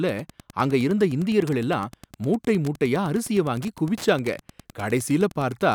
அங்க இருந்த இந்தியர்கள் எல்லாம் மூட்டை மூட்டையா அரிசிய வாங்கி குவிச்சாங்க, கடைசில பார்த்தா